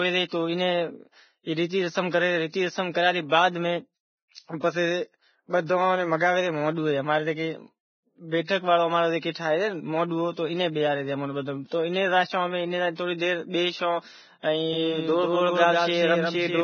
ہوئے تو ریتیہ رسم کرے بیہاریں تو تھوڑی دیر بیشیں ڈھولے